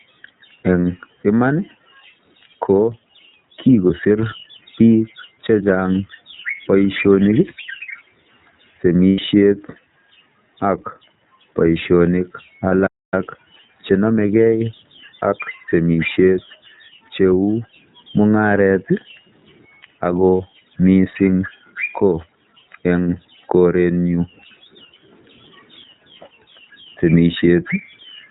Eng iman ko kikosir biik chechang boishoni temishet ak boishonik alak chenamegei ak temishet, cheu mung'aret, ako mising ko eng korenyu. Temishet